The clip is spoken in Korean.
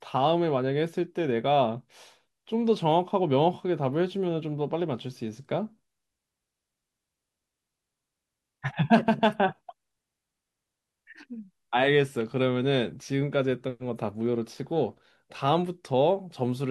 다음에 만약에 했을 때 내가 좀 더 정확하고 명확하게 답을 해주면 좀 더 빨리 맞출 수 있을까? 알겠어. 그러면은 지금까지 했던 거 다 무효로 치고 다음부터 점수를